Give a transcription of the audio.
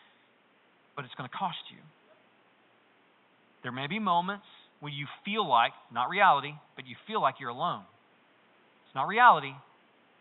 But it's going to cost you. There may be moments when you feel like, not reality, but you feel like you're alone. It's not reality,